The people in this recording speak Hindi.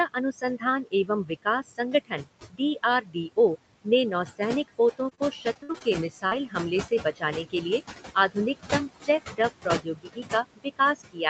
अनुसंधान एवं विकास संगठन, डी आर डी ओ, ने नौसैनिक पोतों को शत्रु के मिसाइल हमले से बचाने के लिए आधुनिकतम चैफ़ डफ़ प्रौद्योगिकी का विकास किया है।